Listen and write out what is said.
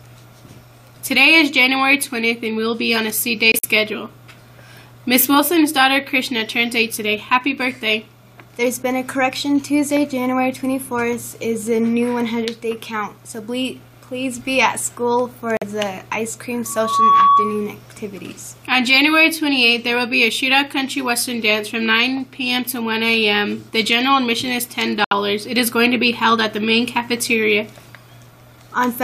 Today is January 20th and we'll be on a C day schedule. Miss Wilson's daughter Krishna turns 8 today. Happy birthday. There's been a correction. Tuesday, January 24th is the new 100th day count, so please be at school for the ice cream social and afternoon activities. On January 28th, there will be a shootout country western dance from 9 p.m. to 1 a.m. The general admission is $10. It is going to be held at the main cafeteria on